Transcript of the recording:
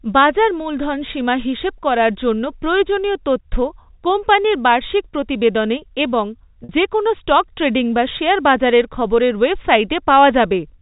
বাজার মূলধনসীমা হিসেব করার জন্য প্রয়োজনীয় তথ্য কোম্পানির বার্ষিক প্রতিবেদনে এবং যে কোনও স্টক ট্রেডিং বা শেয়ার বাজারের খবরের ওয়েবসাইটে পাওয়া যাবে।